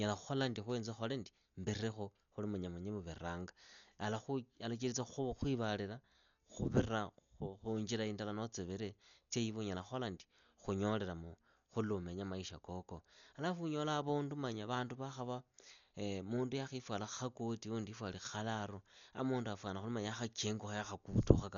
nyala khola ndi khuinze mburekhu khuli munye muviranga. Alachelitsa khuivalila khuvira khunjila indala noo tsivili tsya iwe unyala khunyolelamu khuli luu nyala khumenya maisha koko. Alafu unyola avundu mundu yakhifuala khakoti wundi yifuali khalaro a munduoyo afuana khuli yakhachingukha yakhakutukha